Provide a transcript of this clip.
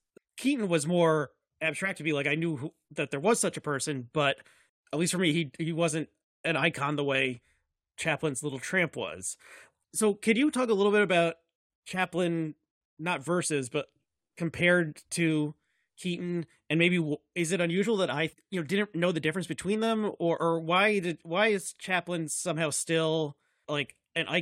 Keaton was more abstract to me, like I knew who, that there was such a person, but at least for me, he he wasn't an icon the way Chaplin's Little Tramp was. So, could you talk a little bit about Chaplin, not versus, but compared to Keaton, and maybe is it unusual that I you know didn't know the difference between them, or or why did why is Chaplin somehow still like an